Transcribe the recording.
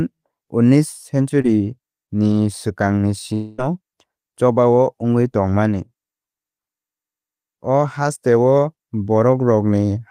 unnish century ni swkangni simi no chobao wngwi tongmani. O hasteo borokrokni